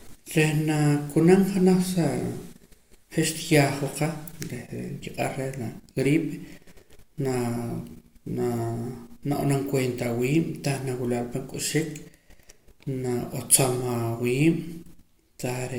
Reh naa kunam janaj saa je' xtiyaajw qa reh re'ee nkiq'ar la gripe naa naa nab'anam kueenta awiib' ntah nawila'la pan k'uxik naa b'atzam awiib' tah